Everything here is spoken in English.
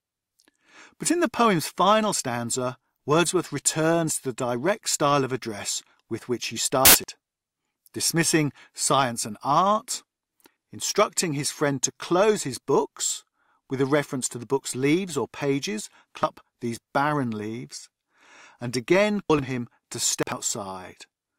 But in the poem's final stanza, Wordsworth returns to the direct style of address with which he started, dismissing science and art, instructing his friend to close his books with a reference to the book's leaves or pages, close up these barren leaves, and again on him to outside,